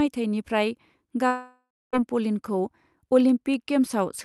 मायथाइनिफ्राय, ट्रेम्प'लिनखौ Olympic गेम्साव